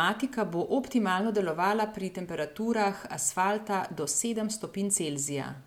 pnevmatika bo optimalno delovala pri temperaturah asfalta do sedem stopinj Celzija.